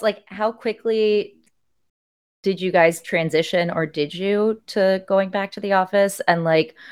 like how quickly did you guys transition or did you to going back to the office and like